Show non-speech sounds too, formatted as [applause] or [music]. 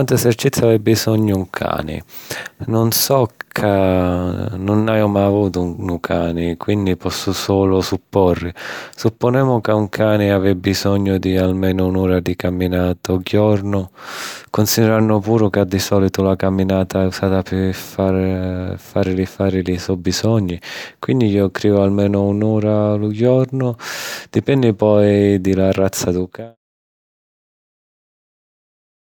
Quantu eserciziu havi bisognu un cani... nun so ca [hesitation] nun haju mai avutu un cani quinni pozzu sulu supporri. Suppunemu ca un cani havi bisognu di almenu un'ura di caminata ô jornu, cunsidirannu puru ca di sòlitu la caminata è usata pi farli fari li so' bisogni quinni jo criu almenu un'ura a lu jornu. Dipenni poi di la razza dû cani. Alcuni hannu bisognu di chiù eserciziu.